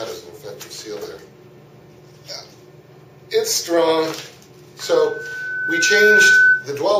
is an effective seal there. Yeah. It's strong. So we changed the dwell